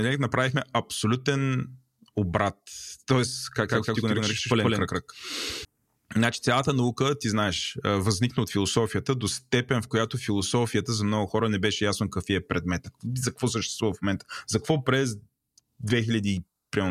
интелект, направихме абсолютен обрат. Тоест, как, както ти го наричаш, пълен кръг. Значи цялата наука, ти знаеш, възникна от философията до степен, в която философията за много хора не беше ясно какви е предмет. За какво съществува в момента? За какво през 2020